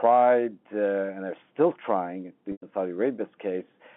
tried, uh, and they're still trying, at least in Saudi Arabia's case,